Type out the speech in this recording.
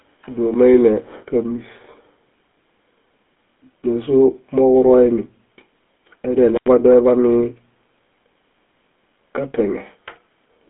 dóo meine kámis nízo moġuroemi edialeneḃay doeḃami kapeñe,